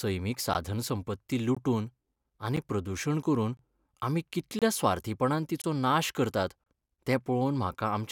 सैमीक साधनसंपत्ती लुटून आनी प्रदुशण करून आमी कितल्या स्वार्थीपणान तिचो नाश करतात तें पळोवन म्हाका आमचे